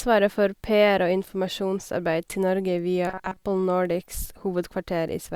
ansvaret for PR- og informasjonsarbeid til Norge via Apple Nordics hovedkvarter i